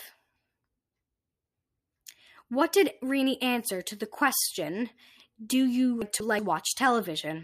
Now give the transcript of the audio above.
What did Reynie answer to the question, Do you like to watch television?